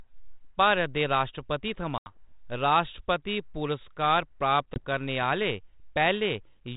भारत दे राश्ट्रपति थमां राश्ट्रपति पुरस्कार प्राप्त करने आह्‌‌‌ले पैह्‌‌‌ले